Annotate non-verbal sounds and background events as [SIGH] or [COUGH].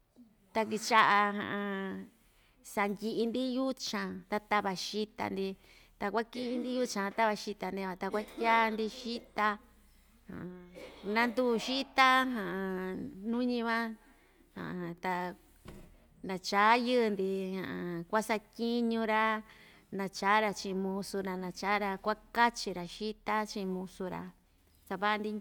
ta kicha'a [HESITATION] sandyi'i‑ndi yuchan ta tava xita‑ndi ta kuaki'in‑ndi yuchan tava xita‑ndi van ta [NOISE] kuatyaa‑ndi xita [HESITATION] nandu xita [HESITATION] nuñi van [HESITATION] ta [NOISE] nachaa yɨɨ‑ndi [HESITATION] kuasatyiñu‑ra nachaa‑ra chi'in musu na nachaa‑ra kuakachi‑ra xita chi'in musu‑ra sava'a‑ndi